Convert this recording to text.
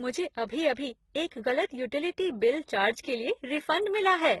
मुझे अभी अभी एक गलत युटिलिटी बिल चार्ज के लिए रिफंड मिला है।